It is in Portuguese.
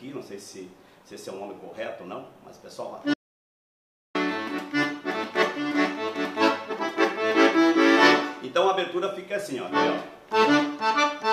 não sei se, se esse é o nome correto ou não, mas pessoal... Então a abertura fica assim, ó, aqui, ó.